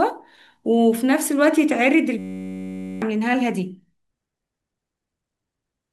وفي نفس الوقت يتعرض عاملينها لها دي